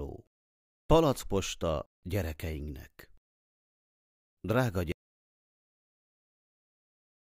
Palacposta gyerekeinknek. Drága